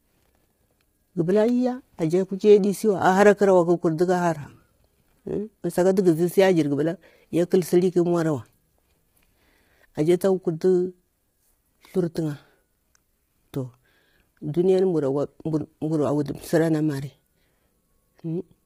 Gu palah ashi kuci yadi siwa a hara karawa ku kurti ku har ma sakati garsi ajiri gupalah yakul sili ki mwar wa, ashe tsak kurtu thurtu nkha. to duniya ni mbura wutu msira ni amari